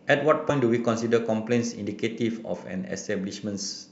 at what point do we consider complaints indicative of an establishment's